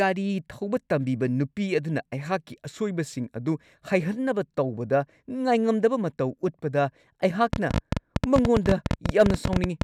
ꯒꯥꯔꯤ ꯊꯧꯕ ꯇꯝꯕꯤꯕ ꯅꯨꯄꯤ ꯑꯗꯨꯅ ꯑꯩꯍꯥꯛꯀꯤ ꯑꯁꯣꯏꯕꯁꯤꯡ ꯑꯗꯨ ꯍꯩꯍꯟꯅꯕ ꯇꯧꯕꯗ ꯉꯥꯏꯉꯝꯗꯕ ꯃꯇꯧ ꯎꯠꯄꯗ ꯑꯩꯍꯥꯛꯅ ꯃꯉꯣꯟꯗ ꯌꯥꯝꯅ ꯁꯥꯎꯅꯤꯡꯉꯤ ꯫